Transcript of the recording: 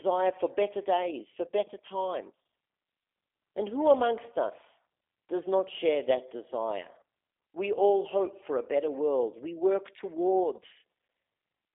desire for better days, for better times. And who amongst us does not share that desire? We all hope for a better world. We work towards